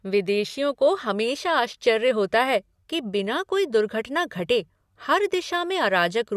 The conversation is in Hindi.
विदेशियों को हमेशा आश्चर्य होता है कि बिना कोई दुर्घटना घटे, हर दिशा में अराजक